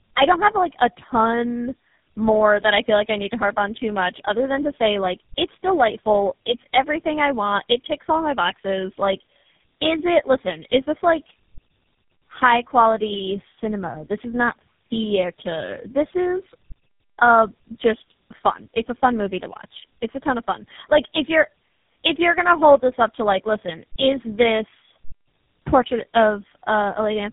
I don't have like a ton more that I feel like I need to harp on too much, other than to say, like, it's delightful. It's everything I want. It ticks all my boxes. Like, is it, listen, is this like high quality cinema? This is not theater. This is uh just fun. It's a fun movie to watch. It's a ton of fun. Like if you're if you're going to hold this up to like listen, is this portrait of uh, a lady on